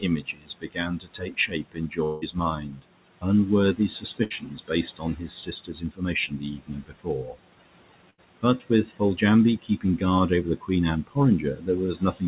images began to take shape in Georgie's mind, unworthy suspicions based on his sister's information the evening before. But with Foljambe keeping guard over the Queen Anne porringer there was nothing more to